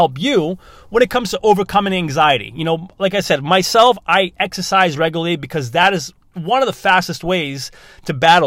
help you when it comes to overcoming anxiety. You know, like I said, myself, I exercise regularly because that is one of the fastest ways to battle